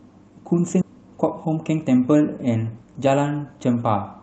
Koon Seng Kong Hock Keng Temple and Jalan Chempah